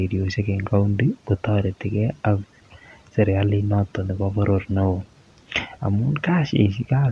urerioshek en county kotortetike ak serikalit noton nebo boror neo amun